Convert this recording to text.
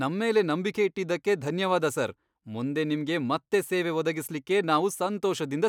ನಮ್ಮೇಲೆ ನಂಬಿಕೆ ಇಟ್ಟಿದ್ದಕ್ಕೆ ಧನ್ಯವಾದ ಸರ್. ಮುಂದೆ ನಿಮ್ಗೆ ಮತ್ತೆ ಸೇವೆ ಒದಗಿಸ್ಲಿಕ್ಕೆ ನಾವು ಸಂತೋಷದಿಂದ